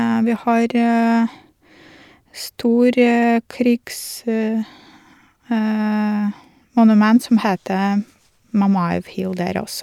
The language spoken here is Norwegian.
Vi har stor krigsmonument som heter Mamajev Hill der også.